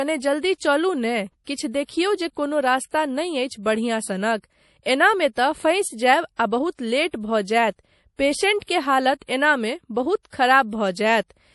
कने जल्दी चलू ने, किछु देखियौ जे कोनो रास्ता नहि अछि बढ़िआँ सनक? एनामे तँ फँसि जायब आ बहुत लेट भऽ जायत, पेशेंट के हालत एनामे बहुत खराब भऽ जायत।